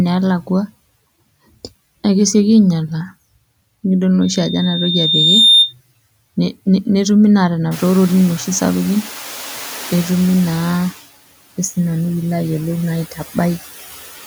enalakwa naa kesioki ainyala nidol naa ajo ena toki oshi epiki netumoki naa aatanap toororin noshi sapukin netumoki naa aitabai